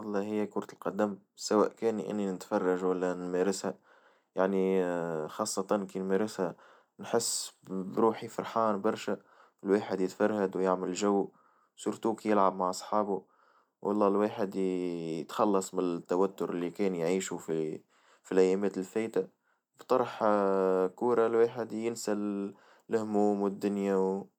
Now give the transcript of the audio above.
هي كرة القدم، سواء كان إني نتفرج ولا نمارسها، يعني خاصة كي نمارسها نحس بروحي فرحان برشا، الواحد يتفرهد ويعمل جو سورتوك يلعب مع أصحابه، والله الواحد يتخلص من التوتر اللي كان يعيشه في الأيامات الفايتة، بطرح الكورة الواحد ينسى الهموم والدنيا